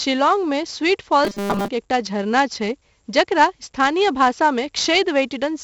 शिलांगमे Sweet Falls नामक एकटा झरना छै, जकरा स्थानीय भाषामे क्षैद वेइटडेन